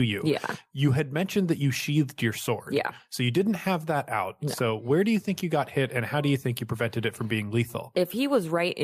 you. Yeah. You had mentioned that you sheathed your sword. Yeah. So you didn't have that out. No. So where do you think you got hit, and how do you think you prevented it from being lethal? If he was right